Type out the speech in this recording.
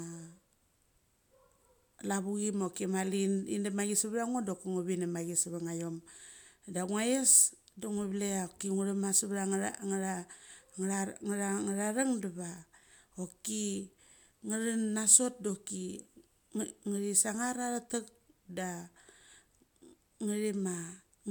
lavuchi moki mali duma chi savath ango doki ngo vinem machi sava nga iom. Dak ngais da ngua vlekia oki ngu thama savetha ngtha thung duva oki nga thun na sot doki sangar aratiak da nga ngathi ma